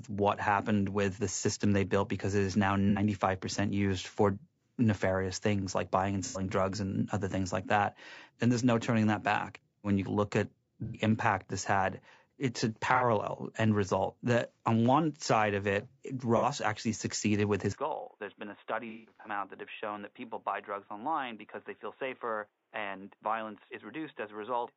what happened with the system they built because it is now 95% used for nefarious things like buying and selling drugs and other things like that. And there's no turning that back. When you look at the impact this had, it's a parallel end result that on one side of it, Ross actually succeeded with his goal. There's been studies that have come out that have shown that people buy drugs online because they feel safer and violence is reduced as a result.